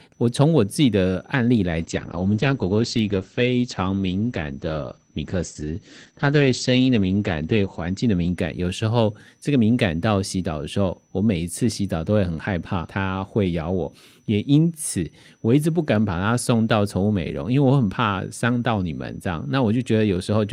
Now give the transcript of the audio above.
我从我自己的案例来讲啊，我们家狗狗是一个非常敏感的米克斯，它对声音的敏感，对环境的敏感，有时候这个敏感到洗澡的时候，我每一次洗澡都会很害怕它会咬我，也因此我一直不敢把它送到宠物美容，因为我很怕伤到你们。这样，那我就觉得有时候就